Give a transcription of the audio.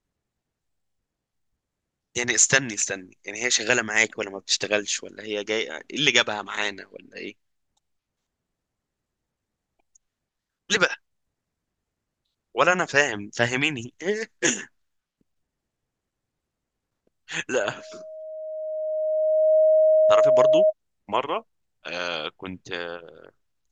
يعني استني استني يعني هي شغاله معاك ولا ما بتشتغلش ولا هي جايه ايه اللي جابها معانا ولا ايه ليه بقى ولا انا فاهم فاهميني لا تعرفي برضو مره آه كنت آه